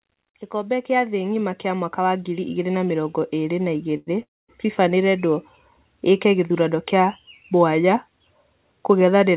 Gĩkombe kĩa thĩ ngima kĩa mwaka wa ngiri igĩrĩ na mirongo ĩrĩ na igĩrĩ, Fifa nĩredo yĩke gĩthurano kĩa mwanya kũngethanĩra